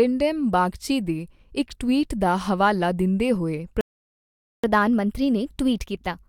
ਅਰਿੰਡੈਮਬਾਗਚੀ ਦੇ ਇੱਕ ਟਵੀਟ ਦਾ ਹਵਾਲਾ ਦਿੰਦੇਹੋਏ, ਪ੍ਰਧਾਨ ਮੰਤਰੀ ਨੇ ਟਵੀਟ ਕੀਤਾ